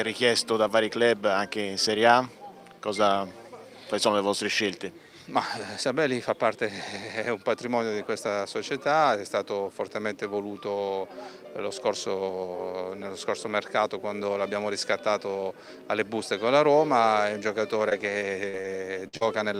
richiesto da vari club anche in Serie A, cosa, quali sono le vostre scelte? Ma eh, Sabelli fa parte, eh, è un patrimonio di questa società, è stato fortemente voluto eh, scorso, nello scorso mercato quando l'abbiamo riscattato alle buste con la Roma, è un giocatore che gioca